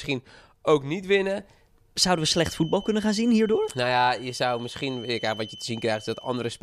misschien ook niet winnen. Zouden we slecht voetbal kunnen gaan zien hierdoor? Nou ja, je zou misschien, ja, wat je te zien krijgt, is dat andere